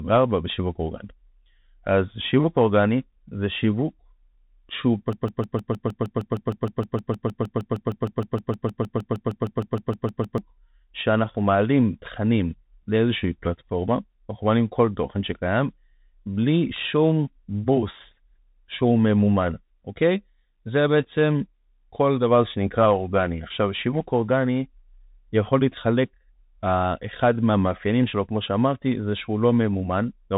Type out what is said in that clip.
בשיווק אורגני. אז שיווק אורגני זה שיווק שהוא שאנחנו מעלים תכנים לאיזושהי פלטפורמה, אנחנו מעלים כל תוכן שקיים, בלי שום בוסט שהוא ממומן, אוקיי? זה בעצם כל דבר שנקרא אורגני. עכשיו, שיווק אורגני יכול להתחלק, אה, אחד מהמאפיינים שלו, כמו שאמרתי, זה שהוא לא ממומן, זה